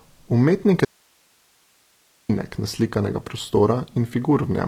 Umetnike učinek naslikanega prostora in figur v